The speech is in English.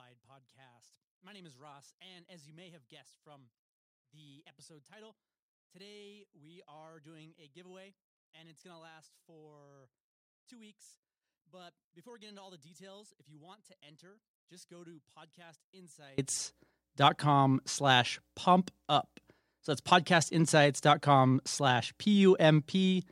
podcast. My name is Ross, and as you may have guessed from the episode title, today we are doing a giveaway, and it's going to last for two weeks. But before we get into all the details, if you want to enter, just go to podcastinsights.com slash pump up. So that's podcastinsights.com slash P U M P